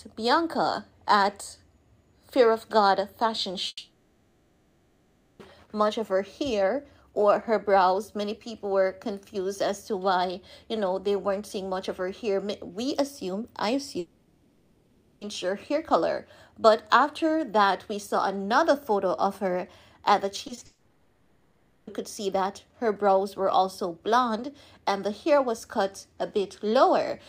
Bianca, at Fear of God fashion much of her hair or her brows, many people were confused as to why, you know, they weren't seeing much of her hair. We assume, I assume, changed her hair color. But after that, we saw another photo of her at the Cheesecake could see that her brows were also blonde and the hair was cut a bit lower.